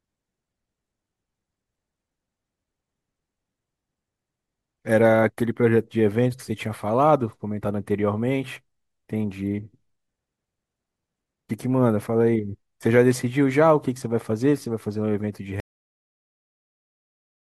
Era aquele projeto de evento que você tinha falado, comentado anteriormente? Entendi. que que manda? Fala aí. Você já decidiu já o que que você vai fazer? Você vai fazer um evento de